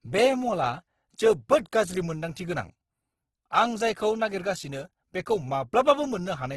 बे म'लआ जोबोद गाज्रि मोन्दांथि गोनां! आं जायखौ नागिरगासिनो बेखौ माब्लाबाबो मोन्नो हानाय